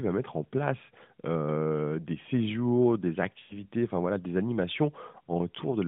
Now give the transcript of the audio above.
à mettre en place euh, des séjours, des activités, enfin voilà, des animations autour de